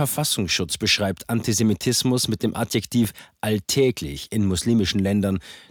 Verfassungsschutz beschreibt Antisemitismus mit dem Adjektiv alltäglich in muslimischen Ländern.